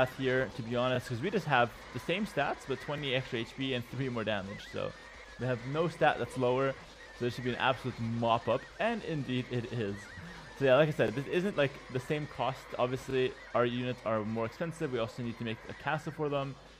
here, to be honest, because we just have the same stats, but 20 extra HP and 3 more damage. So we have no stat that's lower, so this should be an absolute mop-up, and indeed it is. So yeah, like I said, this isn't like the same cost. Obviously, our units are more expensive. We also need to make a castle for them,